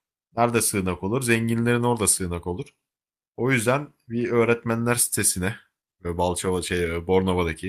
nerede sığınak olur? Zenginlerin orada sığınak olur. O yüzden bir öğretmenler sitesine, böyle Balçova şey, Bornova'daki